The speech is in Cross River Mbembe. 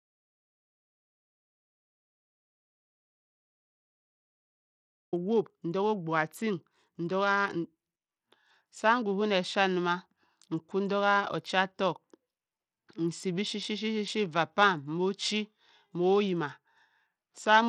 obuagha owop ntogha, se mukwuna echa doma, ntogha ocha-ttok nsi bi chip-chip effa pam, mmo chi mmoyimah sam